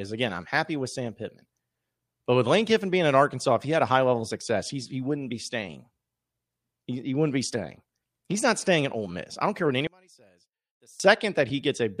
is again, I'm happy with Sam Pittman. But with Lane Kiffin being at Arkansas, if he had a high level of success, he's he wouldn't be staying. He, he wouldn't be staying. He's not staying at Ole Miss. I don't care what anybody says. The second that he gets a